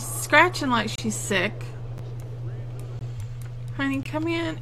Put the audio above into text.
scratching like she's sick. Honey, come in